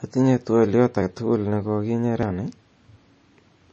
otinye twolyot agetugul negoginye rani